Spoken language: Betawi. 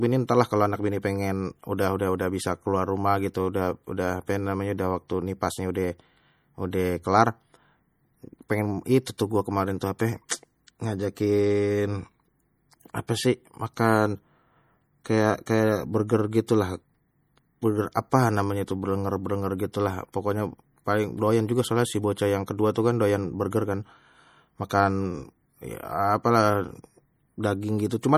bini ntar lah kalau anak ini pengen udah udah udah bisa keluar rumah gitu udah udah ape namanye udah waktu nipasnye udeh udeh kelar, pengin itu tu gua kemarin tu ape ngajakin apa sih makan kayak kayak burger gitu lah, burger apa namanya itu blenger blenger gitulah pokoknya paling doyan juga soale si bocah yang kedua itu kan doyan burger kan, makan ya apalah daging gitu cuman